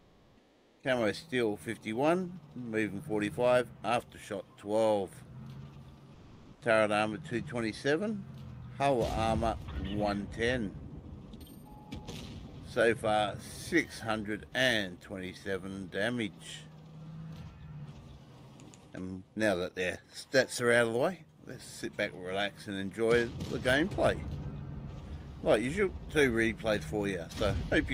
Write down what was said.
Camo still 51, moving 45, aftershot 12. Turret armor 227, Hull armour 110. So far 627 damage. And now that their stats are out of the way, let's sit back, relax and enjoy the gameplay. Like usual, two replays for you, so hope